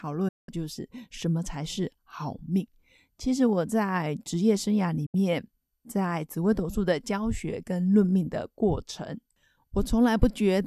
论就是什么才是好命。其实我在职业生涯里面，在紫微斗数的教学跟论命的过程，我从来不觉